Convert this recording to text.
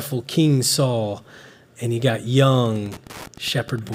King Saul, and you got young shepherd boy